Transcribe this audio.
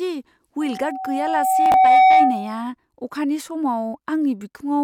दि हुइल गार्ड गैयालासे बाइक बायनाया अखानि समाव आंनि बिखुङाव